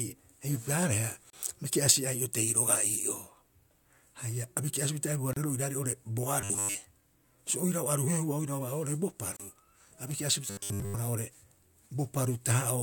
Eipaareha biki'asi ai'otei roga'a ii'oo haia a biki'asipita ebu- hareeroo oiraarei oo'ore bo aruhe. Bisio oirau aruhehua oiraba oo'ore bo paru a biki'asipita toribohara oo'ore bo paru taha'oo